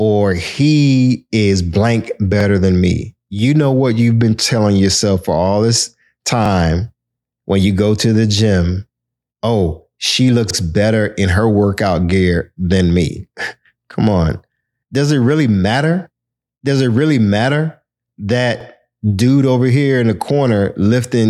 or he is blank better than me. You know what you've been telling yourself for all this time when you go to the gym? Oh, she looks better in her workout gear than me. Come on does it really matter? Does it really matter that dude over here in the corner lifting